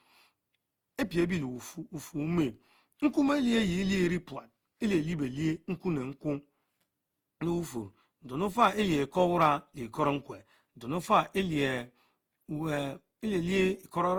ebie bie leh ufur ume. Nkung Belieh eyie elich erie puat elialie belieh nkun le-anku le bufurr, nten Afah. Elien ekurr wurang le Ikum nkwe, nten offer clich ent elielie ikir